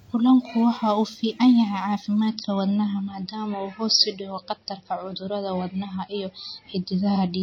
Kalluunku waxa uu u fiican yahay caafimaadka wadnaha maadaama uu hoos u dhigo khatarta cudurrada wadnaha iyo xididdada